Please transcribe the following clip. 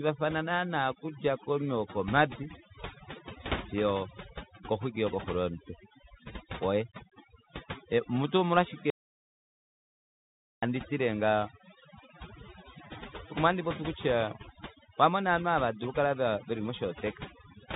mwashiivafana naana okudja komunwe wokomadi fiyo okoxwiki yokoxulo yomutwe woye mutu omolwashike handi tile ngaha efimbo limwe ohandi popi kutya owamona ovanhu aava haadulu okukala veli moshooteka